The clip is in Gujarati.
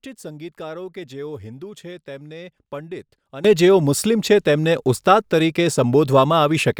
સંગીતકારો કે જેઓ હિંદુ છે તેમને પંડિત અને જેઓ મુસ્લિમ છે તેમને ઉસ્તાદ તરીકે સંબોધવામાં આવી શકે